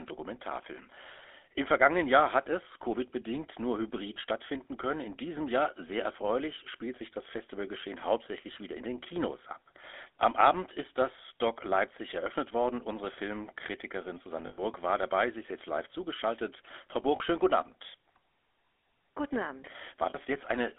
Dokumentarfilm. Im vergangenen Jahr hat es, Covid-bedingt, nur hybrid stattfinden können. In diesem Jahr, sehr erfreulich, spielt sich das Festivalgeschehen hauptsächlich wieder in den Kinos ab. Am Abend ist das Doc Leipzig eröffnet worden. Unsere Filmkritikerin Susanne Burg war dabei. Sie ist jetzt live zugeschaltet. Frau Burg, schönen guten Abend. Guten Abend. War das jetzt eine